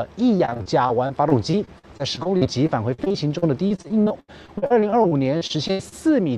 一氧甲烷发动机在十公里级返回飞行中的第一次应用，为二零二五年实现四米